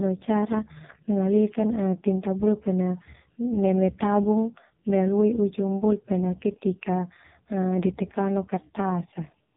no cara mengalirkan tinta bulpoint neme tabung melalui ujung bulpoint ketika ditekan lo kertas.